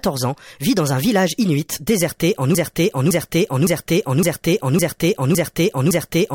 14 ans, vit dans un village inuit déserté en pêcheurs